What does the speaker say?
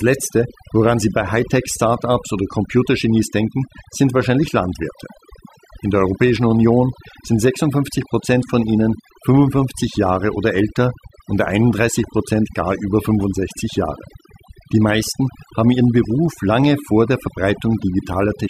letzte, woran Sie bei Hightech-Startups oder Computergenies denken, sind wahrscheinlich Landwirte. In der Europäischen Union sind 56 Prozent von ihnen 55 Jahre oder älter und 31 Prozent gar über 65 Jahre. Die meisten haben ihren Beruf lange vor der Verbreitung digitaler